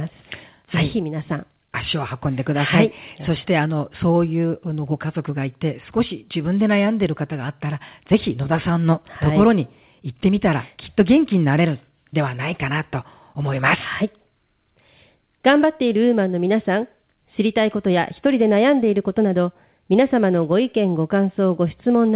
す。はい、ぜひ皆さん、足を運んでください、はい、そしてあのそういうのご家族がいて少し自分で悩んでる方があったらぜひ野田さんのところに行ってみたら、はい、きっと元気になれるではないかなと思います、はい、頑張っているウーマンの皆さん知りたいことや一人で悩んでいることなど、皆様のご意見、ご感想、ご質問